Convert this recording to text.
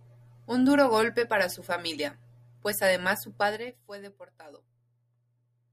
Un duro golpe para su familia, pues además su padre fue deportado.